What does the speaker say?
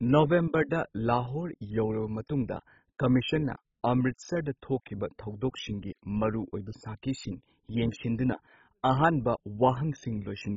ꯅꯕꯦꯝꯕꯔꯗ ꯂꯥꯍꯣꯔ ꯌꯧꯔꯕ ꯃꯇꯨꯡꯗ ꯀꯝꯃꯤꯁꯟꯅ ꯑꯝꯔꯤꯠꯁꯔꯗ ꯊꯣꯛꯈꯤꯕ ꯊꯧꯗꯣꯛꯁꯤꯡꯒꯤ ꯃꯔꯨꯑꯣꯏꯕ ꯁꯥꯈꯤꯁꯤꯡ ꯌꯦꯡꯁꯤꯟꯗꯨꯅ ꯑꯍꯥꯟꯕ ꯋꯥꯍꯪꯁꯤꯡ ꯂꯣꯏꯁꯤꯟꯈꯤ꯫